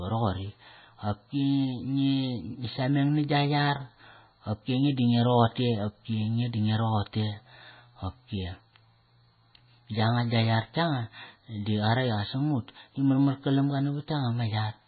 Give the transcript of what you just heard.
roqori. Qopki ngi, ngi sameng na gia yar. Qopki ainge di nge roqote opki. Yanga gia yar yanga, di qarak i qa sam ut, di marmar kalam ga navat yanga ma yar,